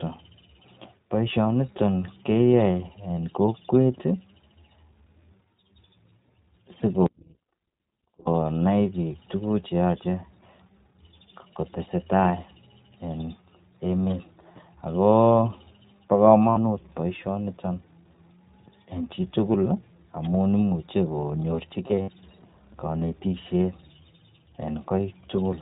baishoniton keyae en kokwet sikobit konai bik tuguk cheyache kotestai en emet ago ba kamanut baishoniton en chitugul amun imuche konyorchigei kanetishet en Koi tugul